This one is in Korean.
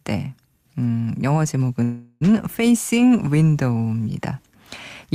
음, 영어 제목은 Facing Window입니다.